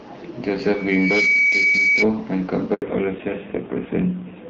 Joseph Grimberg Tay Chee Toh and Cuthbert Aloysius Shepherdson